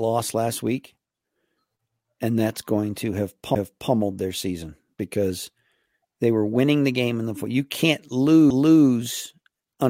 loss last week, and that's going to have pummeled their season because they were winning the game in the fourth. You can't lose